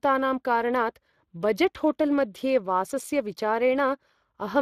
कारणात् बजेट् होटेल्मध्ये वासस्य विचारेण अहं